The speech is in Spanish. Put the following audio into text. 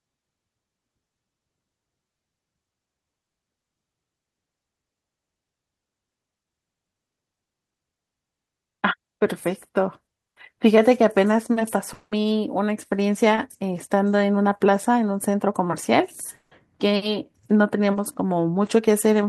Ah, perfecto. Fíjate que apenas me pasó mí una experiencia eh, estando en una plaza, en un centro comercial, que no teníamos como mucho que hacer en